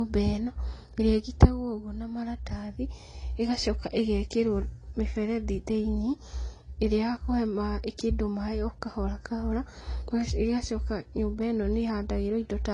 nyũmba ĩno ĩrĩa ĩgitagwo ũguo na maratathi ĩgacoka ĩgekĩrwo mĩberethi thĩini ĩrĩa ya kũhe kĩndũ maĩ kahora kahora ĩgacoka nyũmba ĩno nĩ ĩhandagĩrwo indo ta